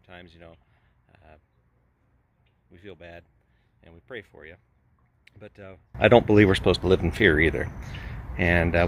times, you know, uh, we feel bad and we pray for you. But uh, I don't believe we're supposed to live in fear either. And uh,